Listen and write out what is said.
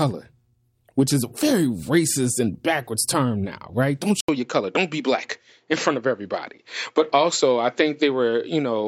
color," which is a very racist and backwards term now, right? Don't show your color. Don't be black in front of everybody. But also, I think they were, you know,